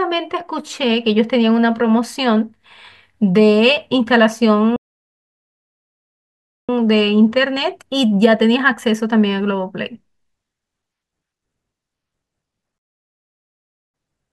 justamente escuché que ellos tenían una promoción de instalación de internet y ya tenías acceso también a Globoplay.